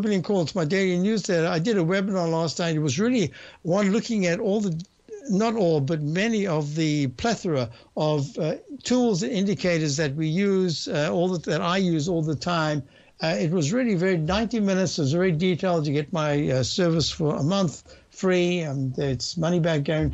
opening call to my daily newsletter, I did a webinar last night. It was really one looking at all the, not all, but many of the plethora of uh, tools and indicators that we use, uh, all the, that I use all the time. Uh, it was really very 90 minutes. It was very detailed. You get my uh, service for a month free, and it's money back guarantee.